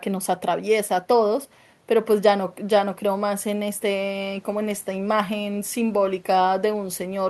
que nos atraviesa a todos, pero pues ya no, ya no creo más en este, como en esta imagen simbólica de un señor